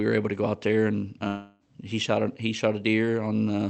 we were able to go out there and uh, he shot a, he shot a deer on the